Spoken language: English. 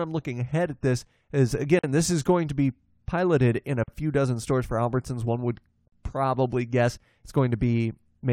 I'm looking ahead at this is again, this is going to be piloted in a few dozen stores for Albertsons. One would probably guess it's going to be